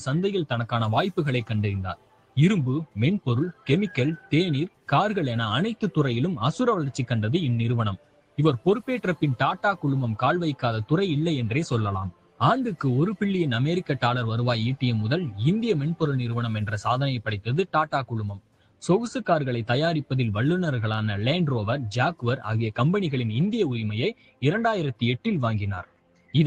சந்தையில் தனக்கான வாய்ப்புகளை கண்டறிந்தார் இரும்பு மென்பொருள் கெமிக்கல் தேநீர் கார்கள் என அனைத்து துறையிலும் அசுர வளர்ச்சி கண்டது இந்நிறுவனம் இவர் பொறுப்பேற்ற பின் டாடா குழுமம் கால் வைக்காத துறை இல்லை என்றே சொல்லலாம் ஆண்டுக்கு ஒரு பில்லியன் அமெரிக்க டாலர் வருவாய் ஈட்டிய முதல் இந்திய மென்பொருள் நிறுவனம் என்ற சாதனையை படைத்தது டாடா குழுமம் சொகுசு கார்களை தயாரிப்பதில் வல்லுநர்களான ரோவர் ஜாக்வர் ஆகிய கம்பெனிகளின் இந்திய உரிமையை இரண்டாயிரத்தி எட்டில் வாங்கினார் இது